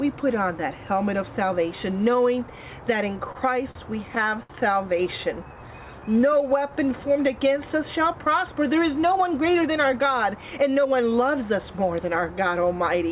we put on that helmet of salvation, knowing that in Christ we have salvation. No weapon formed against us shall prosper. There is no one greater than our God, and no one loves us more than our God Almighty.